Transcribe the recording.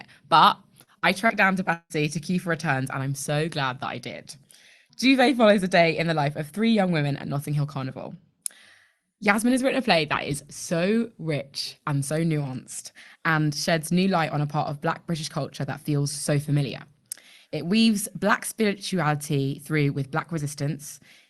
but I trekked down to Battersea to queue for returns and I'm so glad that I did. J'Ouvert follows a day in the life of three young women at Notting Hill Carnival. Yasmin has written a play that is so rich and so nuanced and sheds new light on a part of Black British culture that feels so familiar. It weaves black spirituality through with black resistance.